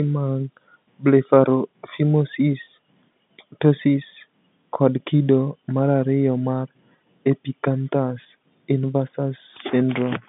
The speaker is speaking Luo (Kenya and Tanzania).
mag Blepharophimosis, ptosis, kod kido marariyo mar epicanthus inversus syndrome?